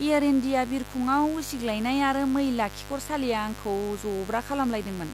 Air India बिरखंआव उसिग्लायनाय आरो मैला खिखरसालिया आंखौ जब्रा खालामलायदोंमोन!